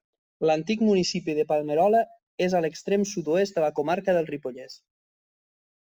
L'antic municipi de Palmerola és a l'extrem sud-oest de la comarca del Ripollès.